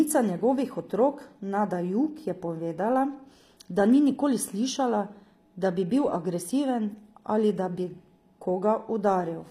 njegovih otrok Nada Jug je povedala, da ni nikoli slišala, da bi bil agresiven ali da bi koga udaril.